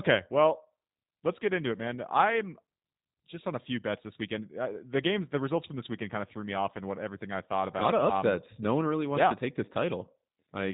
okay, well, let's get into it, man. I'm just on a few bets this weekend. Uh, the games, the results from this weekend kind of threw me off and what everything I thought about. A lot of um, upsets. Um, no one really wants yeah. to take this title. Like